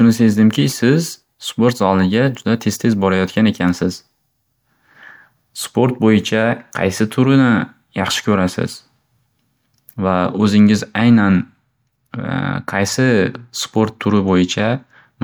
shuni sezdimki siz sport zaliga juda tez-tez borayotgan ekansiz. Sport boyicha qaysi turini yaxshi ko'rasiz? Va o'zingiz aynan qaysi sport turi bo'yicha